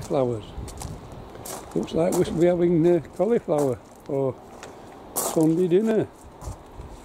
cauliflowers. Looks like we should be having uh, cauliflower for Sunday dinner.